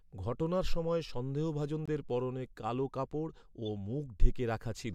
ঘটনার সময় সন্দেহভাজনদের পরনে কালো কাপড় ও মুখ ঢেকে রাখা ছিল।